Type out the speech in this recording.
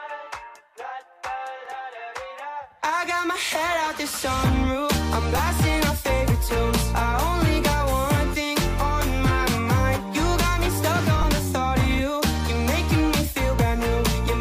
I got my head out sunroof. I'm blasting.